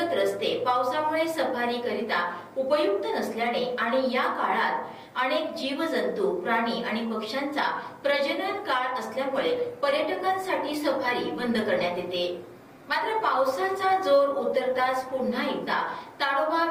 रस्ते पावसामुळे सफारी करिता उपयुक्त नसल्याने आणि या काळात अनेक जीवजंतू प्राणी आणि पक्ष्यांचा प्रजनन काळ असल्यामुळे पर्यटकांसाठी सफारी बंद करण्यात येते मात्र पावसाचा जोर उतरताच पुन्हा एकदा ताडोबा